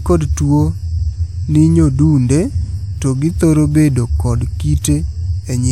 tuo ni nyodunde to githoro bedo kod kite e